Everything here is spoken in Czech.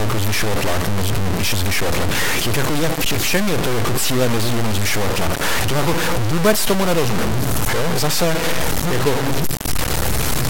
jako zvyšovat tlak, nebo on píše zvyšovat tlak. Jak, jako, jak, v čem je to jako cílem je jenom zvyšovat tlak? Já tomu jako vůbec tomu nerozumím. Jo? Zase, hmm. jako,